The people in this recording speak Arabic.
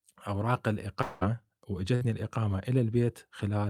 اوراق الاقامه واجتني الاقامه الى البيت خلال